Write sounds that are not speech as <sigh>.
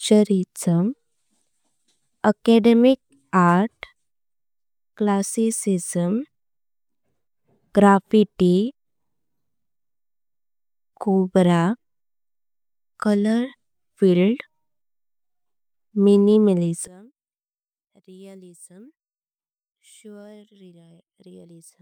Futurism, academic art. Classicism, graffiti, cobra, colour field. Minimalism, realism, <hesitation> surrealism.